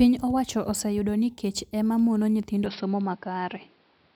Piny owacho oseyudo n kech e ma mono nyithindo somo makare